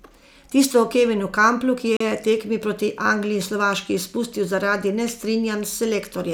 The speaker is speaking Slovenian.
Tisto o Kevinu Kamplu, ki je tekmi proti Angliji in Slovaški izpustil zaradi nestrinjanj s selektorjem.